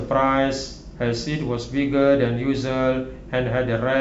price as IT was bigger than usual and had A rare